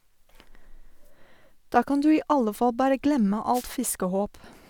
Da kan du i alle fall bare glemme alt fiskehåp.